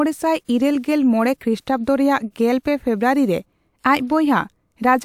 ᱢᱚᱲᱮ ᱥᱟᱭ ᱤᱨᱟᱹᱞ ᱜᱮᱞ ᱢᱚᱲᱮ ᱠᱷᱤᱴᱟᱵᱫᱚ ᱨᱮᱭᱟᱜ ᱜᱮᱞᱯᱮ ᱯᱷᱤᱵᱨᱟᱣᱨᱤ ᱨᱮ ᱟᱡ ᱵᱚᱭᱦᱟ ᱨᱟᱡᱟ